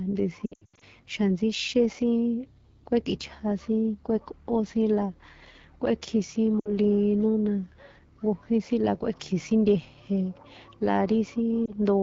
ndesi xa̱ntsíxé sin, kuekꞌitja sin kuékꞌó sin la, kꞌuékji sin molino na nkojín sin la kuékji̱ sin nte̱je̱ la ri sin ndoa